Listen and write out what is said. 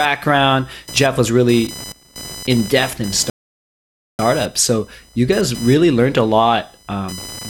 background. Jeff was really in depth in startups, so you guys really learned a lot um,